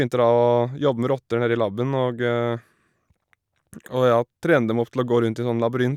begynte da å jobbe med rotter nedi labben, og og, ja, trene dem opp til å gå rundt i sånn labyrint,